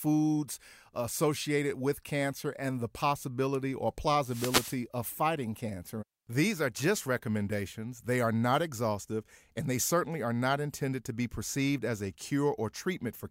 foods associated with cancer and the possibility or plausibility of fighting cancer. These are just recommendations. They are not exhaustive, and they certainly are not intended to be perceived as a cure or treatment for